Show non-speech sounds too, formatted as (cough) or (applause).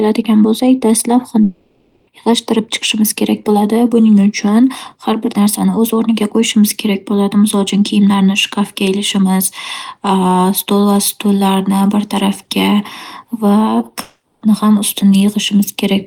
keladigan bo'lsak, dastlab xonani yig'ishtirib chiqishimiz kerak bo'ladi. Buning uchun, har bir narsani o'z o'rniga qo'yishimiz kerak bo'ladi. Misol uchun, kiyimlarni shkafga ilishimiz, (hesitation) stol va stullarni bir tarafga va ham ustini yig'ishimiz kerak